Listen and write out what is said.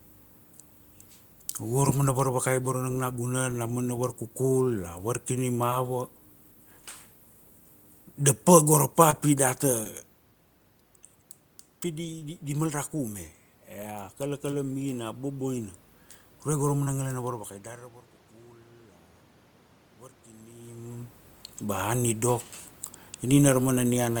mana varvakai nang nagunan, a mana varkukul, a varkinim ava, da pa go ra pa pi data, di mal ra ku me, ea kala kalamina a boboina, ure go ra mana ngala na varvakai dari ra varkukul, a varkinim ba anidok. Nina ra mana nian